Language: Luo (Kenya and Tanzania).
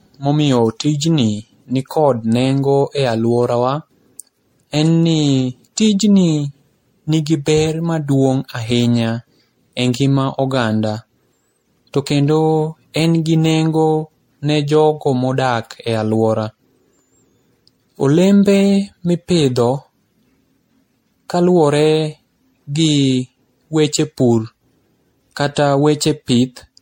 momiyo tijni nikod nengo e aluorawa en ni tijni nigi ber maduong' ahinya engima oganda to kendo en gi nengo ne jogo modak e aluora. Olembe mipidho kaluwore gi weche pur kata weche pith